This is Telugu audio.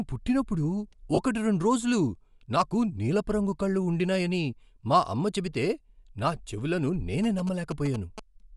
పుట్టినప్పుడు ఒకట్రెండు రోజులు నాకు నీలపు రంగు కళ్ళు ఉండినాయని మా అమ్మ చెబితే నా చెవులను నేనే నమ్మలేకపోయాను.